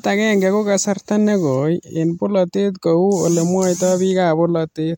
agenge ko kasarta nekoi eng bolotet kou olemwoitoi bik ab bolotet